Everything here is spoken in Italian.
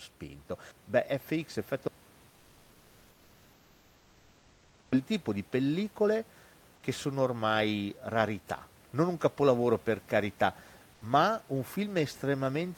spinto. Beh, FX Effetto quel tipo di pellicole che sono ormai rarità. Non un capolavoro per carità, ma un film estremamente